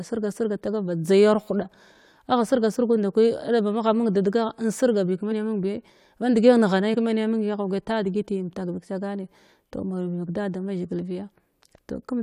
tagar bad dzagya huda agha sirgakud ndakir adaba agha mung de dighagha in sirgabi kəmena mung bi bandgi nghane kemena agha guya ta digiti mtakni kətagani toh marobi vak da da mazhigil biya toh kamnd